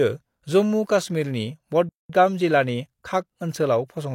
जम्मू-कश्मीरनि बडगाम जिलानि खाग ओनसोलाव